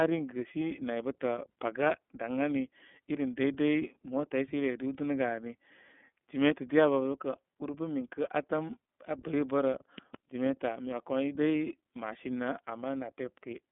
ha in gəsi nay baytə paga daŋ ən ani, irim dəydəy motai sə ire riwdəm gə ani. Jimeta di abə kə ur bə niŋkə atəm abəy bə bərə. Jimeta mi wakə wan i dəy machine nə ama napep. kə